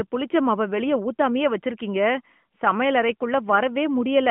புளிச்ச மாவ வெளிய ஊத்தாமையே வச்சிருக்கீங்க, சமையலறைக்குள்ள வரவே முடியல